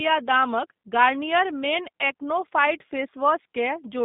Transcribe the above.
दामक Garnier men acno fight face wash केँ